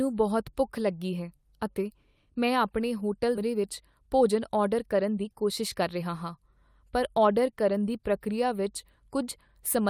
ਬਹੁਤ ਭੁੱਖ ਲੱਗੀ ਹੈ, ਅਤੇ ਮੈਂ ਆਪਣੇ ਹੋਟਲ ਕਮਰੇ ਵਿੱਚ ਭੋਜਨ ਆਰਡਰ ਕਰਨ ਦੀ ਕੋਸ਼ਿਸ਼ ਕਰ ਰਿਹਾ ਹਾਂ, ਪਰ ਆਰਡਰ ਕਰਨ ਦੀ ਪ੍ਰਕਿਰਿਆ ਵਿੱਚ ਕੁੱਝ